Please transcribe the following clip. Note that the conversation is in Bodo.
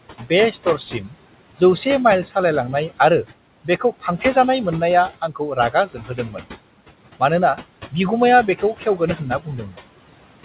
बे स्ट'रसिम 100 माइल सालायलांनायआरो बेखौ फांथेजानाय मोननाया आंखौ रागा जोंहोदोंमोन, मानोना बिगुमाया बेखौ खेवगोन होन्ना बुंदोंमोन!